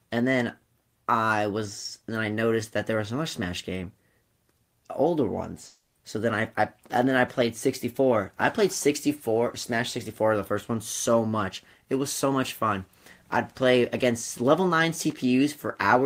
And then I was then I noticed that there was another Smash game older ones. So then I, I and then I played 64. I played 64 Smash 64 the first one so much. It was so much fun. I'd play against level 9 CPUs for hours